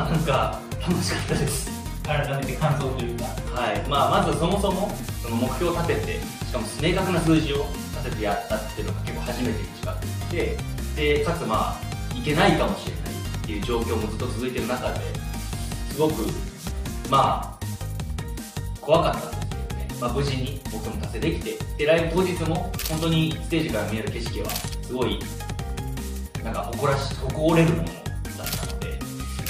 あなんか楽しかったです改めて感想というかはいまあまずそもそもその目標を立ててしかも明確な数字を立ててやったっていうのが結構初めてに近くてでかつまあ行けないかもしれないっていう状況もずっと続いてる中ですごくまあ怖かったんですけどね、まあ、無事に僕も達成できてでライブ当日も本当にステージから見える景色はすごいなんか誇らし誇れるものだったので